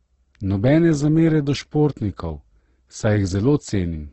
Nobene zamere do športnikov, saj jih zelo cenim!